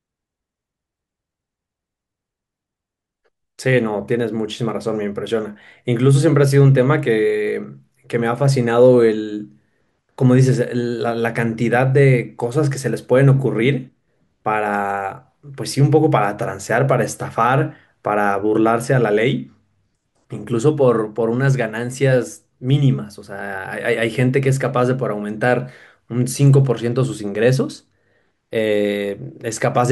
Sí, no, tienes muchísima razón, me impresiona. Incluso siempre ha sido un tema que, que me ha fascinado el, como dices, el- la, la cantidad de cosas que se les pueden ocurrir para, pues sí, un poco para transear, para estafar, para burlarse a la ley, incluso por, por unas ganancias mínimas. O sea, hay, hay hay gente que es capaz de por aumentar un 5% sus ingresos eh, es capaz de